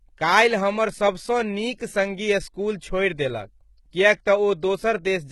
काल्हि हमर सबसँ नीक संगी स्कूल छोड़ि देलक किएक तँ ओ दोसर देश